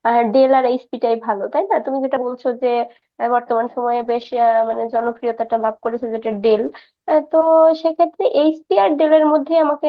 আহ, del আর এইচপিটাই ভালো তাই না তুমি যেটা বলছো যে আহ, বর্তমান সময়ে বেশ আহ, মানে জনপ্রিয়তাটা লাভ করেছে যেটা ডেল আহ, তো সেক্ষেত্রে এইচপি আর ডেলের মধ্যে আমাকে